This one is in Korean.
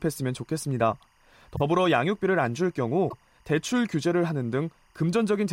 도입했으면 좋겠습니다. 더불어 양육비를 안 줄 경우 대출 규제를 하는 등 금전적인